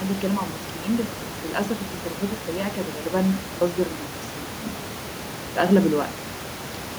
حد يتكلم عن المصريين بس للأسف التصرفات السيئة كانت غالبا بتصدر من المصريين يعني في أغلب الوقت